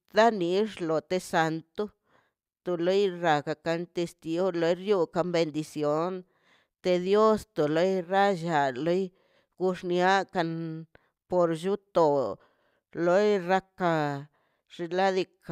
damiox te tios to santo to loi ragakante vestido lor yoo kan bendición te dios te lo rai lla lei goxnia kan por lluto loi rraka xinladika